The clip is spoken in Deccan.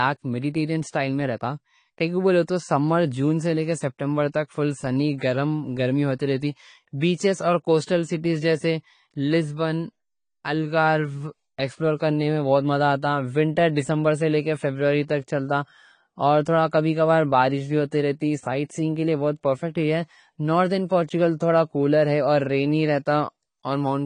میڈیٹرین سٹائل میں رہتا، کیوں بولے تو سمر جون سے لے کے ستمبر تک فل سنی، گرم گرمی ہوتے رہتی۔ بیچز اور کوسٹل سٹیز جیسے لزبن، الگارو ایکسپلور کرنے میں بہت مزہ آتا۔ ونٹر دسمبر سے لے کے فیبروری تک چلتا، اور کبھی کبھار تھوڑا بارش بھی ہوتے رہتی، سائٹ سینگ کے لیے بہت پرفیکٹ ہی ہے۔ ناردن پورچگل تھوڑا کولر ہے، رینی رہتا، اور